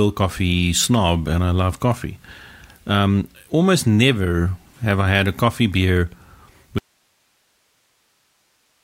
coffee snob and I love coffee. Um, almost never have I had a coffee beer with